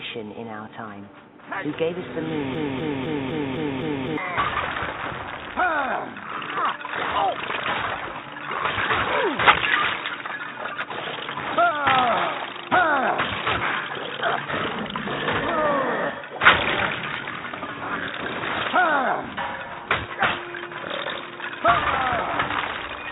magician in our time, who gave us the means Ah.